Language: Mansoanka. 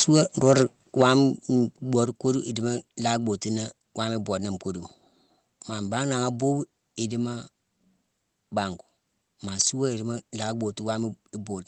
asua, nroog, waame bhoodu koodu, idimo nlaa bootune wama iboode ni nkooduma. Maa mbangh nangha aboobu, idimaa, banku. Maa sua, idimo laa bootune wama ibootune iboode